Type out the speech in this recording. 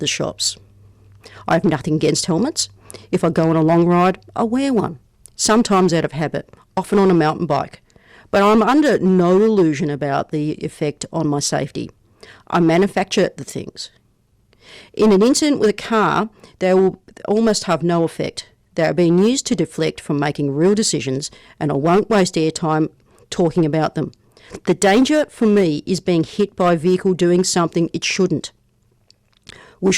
the shops. I have nothing against helmets. If I go on a long ride, I wear one, sometimes out of habit, often on a mountain bike." But I'm under no illusion about the effect on my safety. I manufacture the things. In an incident with a car, they will almost have no effect. They are being used to deflect from making real decisions, and I won't waste airtime talking about them. The danger for me is being hit by a vehicle doing something it shouldn't. We